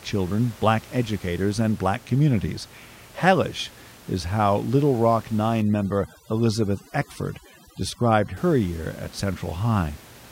children, black educators, and black communities. Hellish is how Little Rock Nine member Elizabeth Eckford described her year at Central High.